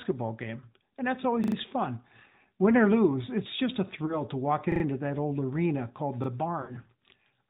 basketball game, and that's always fun. Win or lose, it's just a thrill to walk into that old arena called the Barn.